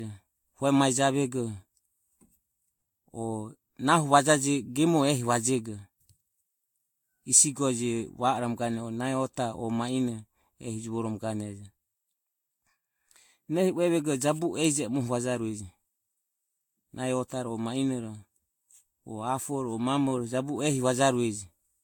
hue mae javego o nahu vajaje gemoho ehi vajego isi go je va oromo gane nahi ota o ma ino ehi juvoromo ganejo na ehi uevego jabu o ehije e muoho vajarueje nahi ota ro o ma inoro o aporo o mamoro rohu jabu o ehi vajarueje